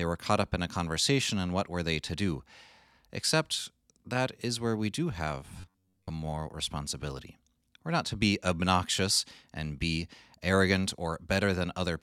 were caught up in a conversation and what were they to do? Except that is where we do have a moral responsibility. We're not to be obnoxious and be arrogant or better than other